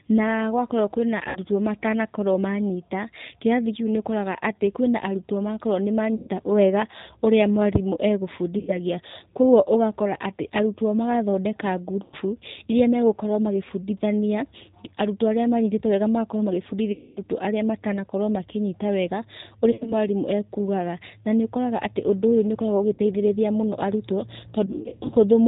na gwakorwo kwĩna arutwo matanakorwo manyita, kĩrathi kĩu nĩũkoraga kwĩna arutwo makorwo nĩ manyita wega ũrĩa mwarimũ egũbundithanagia. Koguo ũgakora atĩ, arutwo magathondeka ngurubu iria megũkorwo magĩbundithania arutwo arĩa manyitĩte wega magakorwo magĩbundithia arutwo arĩa matanakorwo makĩnyita wega ũrĩa mwarimũ ekugaga. Na nĩ ũkoraga atĩ ũndũ ũyũ nĩ ũkoragwo ũgĩteithĩrĩria mũno arutwo, tondũ nĩ ũhũthũ